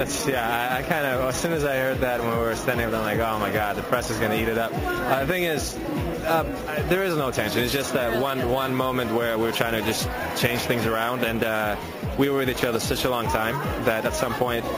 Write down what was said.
That's yeah. I, I kind of as soon as I heard that when we were standing up, I'm like, oh my god, the press is gonna eat it up. Uh, the thing is, uh, there is no tension. It's just that one one moment where we are trying to just change things around, and uh, we were with each other such a long time that at some point,